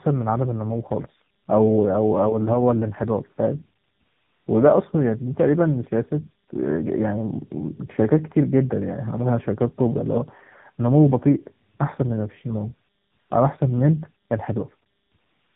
احسن من عدم النمو خالص او او او اللي هو الانحدار فاهم وده اصلا يعني دي تقريبا سياسه آه، يعني شركات كتير جدا يعني عملها شركات كبرى اللي هو نمو بطيء احسن من مفيش نمو او احسن من انحدار